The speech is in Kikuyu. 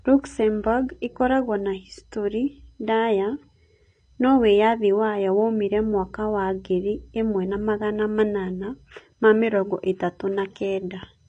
Luxembourg ĩkoragwo na historĩ ndaaya, no wĩyathi wayo woimire mwaka wa ngiri ĩmwe na magana manana ma mĩrongo ĩtatu na kenda [1839.]